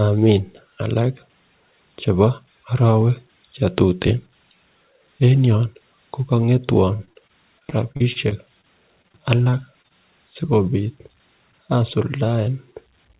amin alak chebo orowek chetuten en yon ko kongetwon rabishek alak sikopit asuldae